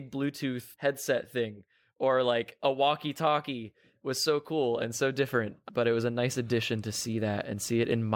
Bluetooth headset thing or like a walkie-talkie was so cool and so different, but it was a nice addition to see that and see it in